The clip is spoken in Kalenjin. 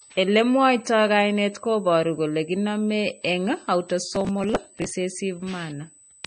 Elemwoitoo kainet kobuuru kole kinomee eng' autosomal recessive manner